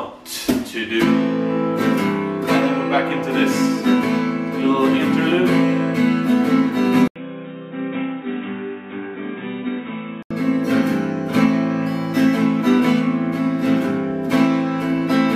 to do? And then we're back into this little interlude.